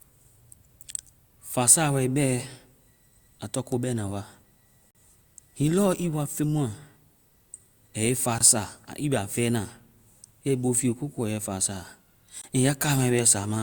Fasa wae bɛɛ, a tɔŋ ko bɛna wa. Hiŋi lɔɔ i wa feŋ mua a yɛ i fa sa, i bɛ a fɛna, ya i boo fiiye kookoɔ aa yɛ i fasaa. And ya kamae bɛ samaa,